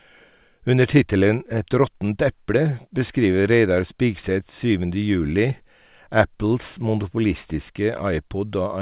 Under tittelen "Et råttent eple" beskriver Reidar Spigseth Apples monopolistiske iPod- og